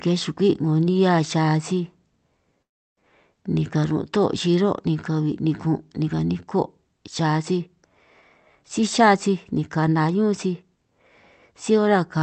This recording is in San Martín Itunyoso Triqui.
ki'hiaj xukwí 'ngo nihia xa sij, ni karun' tó' xiro' ni kabi ni kun' ni kaniko' xa sij síj xa sij ni ka'na' ñún sij, síj ora